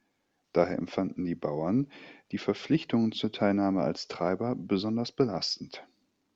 Daher empfanden die Bauern die Verpflichtungen zur Teilnahme als Treiber besonders belastend.